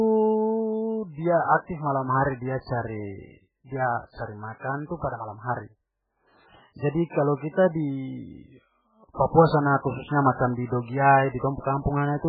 dia aktif malam hari, dia cari- dia cari makan tu pada malam hari. Jadi kalo kita di papua sana khususnya macam di dogiyai di tong pu kampung sana tu